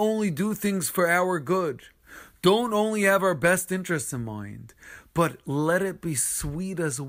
only do things for our good. Don't only have our best interests in mind, but let it be sweet as